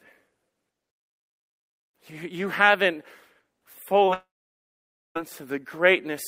You, you haven't fully into the greatness